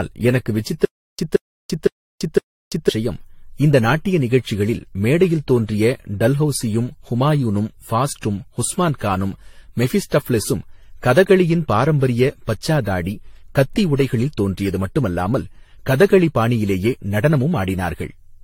எனக்கு விசித்திரமாகவும் விஷயம் இந்த நாட்டிய நிகழ்ச்சிகளில் மேடையில் தோன்றிய டல்ஹௌசியும் ஹுமாயூனும் ஃபாஸ்ட்டும் உஸ்மான் கானும் மெஃபிஸ்டஃப்லெஸூம் கதகளியின் பாரம்பரிய பச்சா தாடி கத்தி உடைகளில் தோன்றியது மட்டுமல்லாமல் கதகளி பாணியிலேயே நடனமும் ஆடினார்கள்.